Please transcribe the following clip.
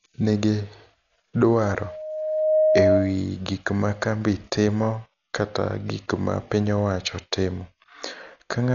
nigi dwaro ewi gik ma kambi timo, kata gik ma piny owacho timo. Ka